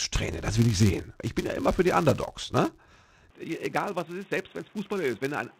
Glückssträhne, das will ich sehen. Ich bin ja immer für die Underdogs, ne? E-, egal was es ist, selbst wenn es Fußball ist, wenn ein